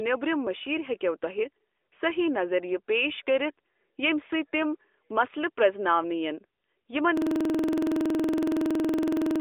نیٚبرِم مٔشیر ہیٚکیٚو تۄہہِ صحیٖح نظرِیہِ پیش کٔرِتھ ییٚمہِ سۭتۍ تِم مسلہٕ پرزٕناونہٕ یِن یِمن